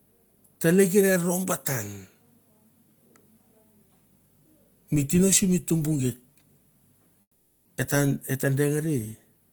tlekeran rombatan mi tino simi tumbu geit et ta dengari